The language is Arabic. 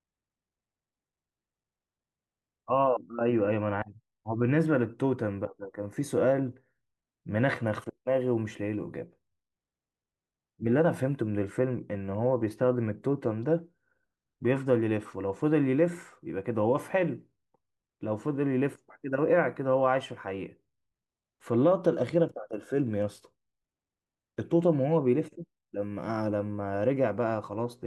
اه ايوه ايوه ما انا عارف هو بالنسبة للتوتم بقى كان في سؤال منخنخ في دماغي ومش لاقي له اجابة من اللي انا فهمته من الفيلم ان هو بيستخدم التوتم ده بيفضل يلف ولو فضل يلف يبقى كده هو في حلم لو فضل يلف كده وقع كده هو عايش في الحقيقة في اللقطة الأخيرة بتاعت الفيلم يا اسطى التوتم وهو بيلف لما لما رجع بقى خلاص